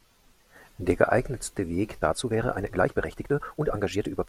Der geeignetste Weg dazu wäre eine gleichberechtigte und engagierte